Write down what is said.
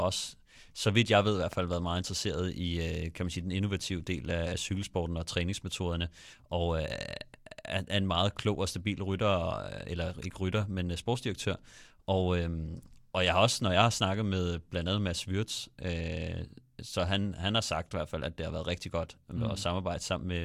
også, så vidt jeg ved i hvert fald, været meget interesseret i, øh, kan man sige, den innovative del af, af cykelsporten og træningsmetoderne, og øh, er, en meget klog og stabil rytter, øh, eller ikke rytter, men øh, sportsdirektør, og... Øh, og jeg har også, når jeg har snakket med blandt andet Mads Wirtz, øh, så han, han har sagt i hvert fald, at det har været rigtig godt mm. at samarbejde sammen med,